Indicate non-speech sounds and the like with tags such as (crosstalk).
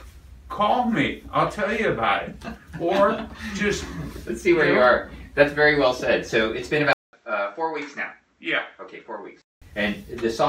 call me. I'll tell you about it. Or (laughs) just. Let's see where you are. That's very well said. So it's been about uh, four weeks now yeah. Okay, four weeks. And the soft